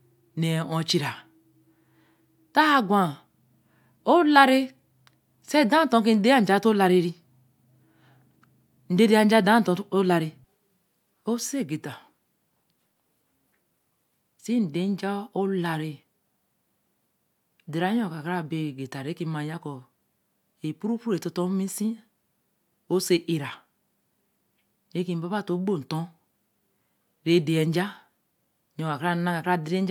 ne ho chie re taā gwa olure se daā bi n deyen nja to lara re, ndede nja daā torolate ose geta, sicler nja olare de reyo ka kara be e geta re ki mayen ko e poru poru e tor tor mise o so era re ki ba ba toō gbo ntor, re der yen nja yo ka kara new iga der nja